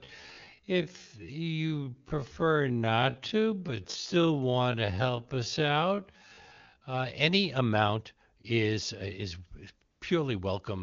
if you prefer not to, but still want to help us out, uh, any amount is uh, is purely welcome.